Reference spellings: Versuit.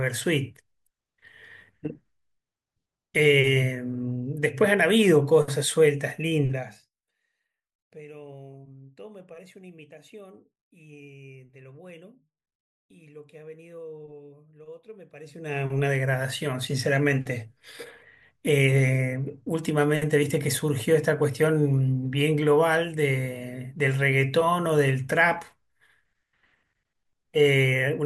Versuit. Em, después han habido cosas sueltas, lindas, pero todo me parece una imitación y de lo bueno, y lo que ha venido lo otro me parece una, una degradación, sinceramente. Eh, últimamente viste que surgió esta cuestión bien global de, del reggaetón o del trap. Eh,